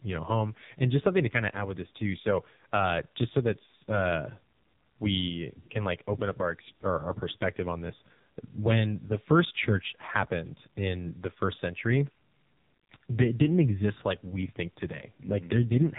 you know home, and just something to kind of add with this too. So uh, just so that's uh, we can like open up our exp- our perspective on this. When the first church happened in the first century, it didn't exist like we think today. Mm-hmm. Like mm. they didn't